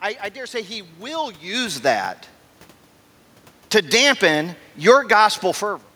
I, I, dare say he will use that to dampen your gospel fervor.